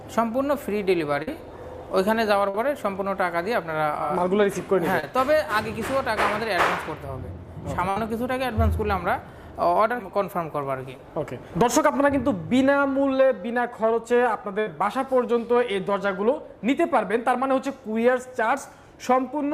সম্পূর্ণ free delivery ওইখানে যাওয়ার পরে সম্পূর্ণ টাকা দিয়ে আপনারা মালগুলো রিসিভ করে হ্যাঁ তবে আগে কিছু টাকা আমাদের অ্যাডভান্স করতে হবে আচ্ছা। সামান্য কিছু টাকা অ্যাডভান্স করলে আমরা অর্ডার কনফার্ম করবো আর কি ওকে দর্শক আপনারা কিন্তু বিনামূল্যে বিনা খরচে আপনাদের বাসা পর্যন্ত এই দরজাগুলো নিতে পারবেন তার মানে হচ্ছে কুইয়ার্স চার্জ সম্পূর্ণ